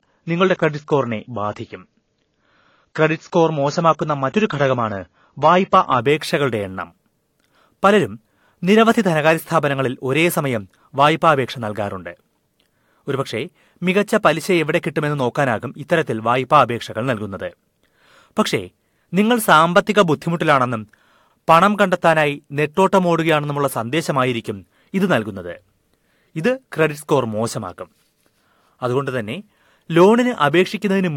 നിങ്ങളുടെ ക്രെഡിറ്റ് സ്കോറിനെ ബാധിക്കും credit score മോശമാക്കുന്ന മറ്റൊരു ഘടകമാണ് വായ്പ അപേക്ഷകളുടെ എണ്ണം പലരും നിരവധി ധനകാര്യ സ്ഥാപനങ്ങളിൽ ഒരേ സമയം വായ്പാപേക്ഷ നൽകാറുണ്ട് ഒരുപക്ഷെ മികച്ച പലിശ എവിടെ കിട്ടുമെന്ന് നോക്കാനാകും ഇത്തരത്തിൽ വായ്പാ അപേക്ഷകൾ നൽകുന്നത് പക്ഷേ നിങ്ങൾ സാമ്പത്തിക ബുദ്ധിമുട്ടിലാണെന്നും പണം കണ്ടെത്താനായി ഓടുകയാണെന്നുമുള്ള സന്ദേശമായിരിക്കും ഇത് നൽകുന്നത് ഇത് ക്രെഡിറ്റ് സ്കോർ മോശമാക്കും അതുകൊണ്ട് തന്നെ ലോണിന് അപേക്ഷിക്കുന്നതിന്